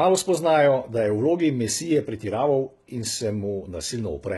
kmalu spoznajo, da je v vlogi mesije pretiraval in se mu nasilno uprejo.